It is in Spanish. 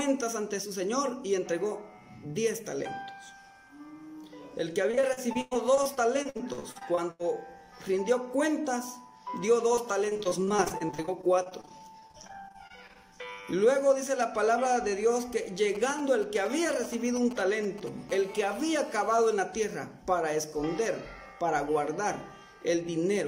cuentas ante su Señor y entregó diez talentos. El que había recibido dos talentos, cuando rindió cuentas, dio dos talentos más, entregó cuatro. Luego dice la palabra de Dios que llegando el que había recibido un talento, el que había cavado en la tierra para esconder, para guardar el dinero